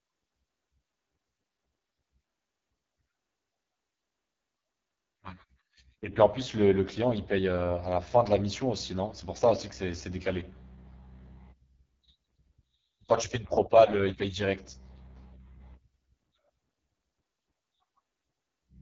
Et puis en plus, le, le client il paye euh, à la fin de la mission aussi, non? C'est pour ça aussi que c'est c'est décalé. Quand tu fais une propale, euh, il paye direct.